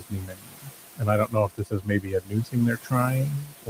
menu, and I don't know if this is maybe a new thing they're trying or